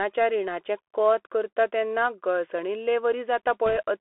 रिणाचें कोंत करतां तेन्ना गळसणिल्लेवरी जाता पळय